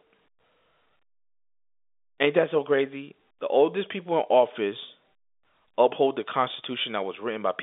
Ain't that so crazy? The oldest people in office uphold the Constitution that was written by